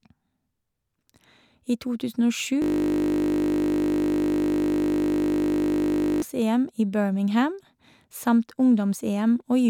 I 2007 innendørs-EM i Birmingham , samt ungdoms-EM og